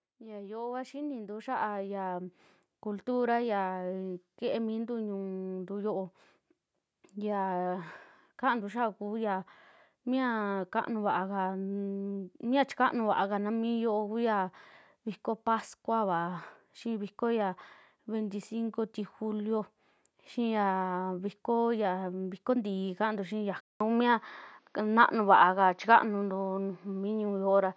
Ya yoo vaa xinintu xa'a cultura yaa ke'e mintu ñiuntuyoo, yaa kantuu xaa kuuya, mia kanuu vaka, mia chikanuvaa kana mii yoo kuuya viko pascuava, xii vikoo ya veinticinco tii julio, xii ya vikoo ya, vikoo ntii ka'antu xii, yaka kui mia nanuu vaaka chikanuntu nujuu mi ñu'uyo ra